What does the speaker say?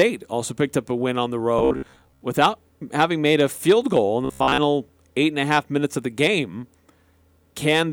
State also picked up a win on the road without having made a field goal in the final eight and a half minutes of the game. Can